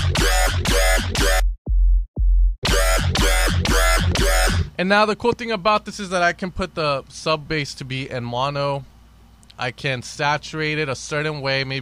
And now the cool thing about this is that I can put the sub bass to be in mono. I can saturate it a certain way, maybe,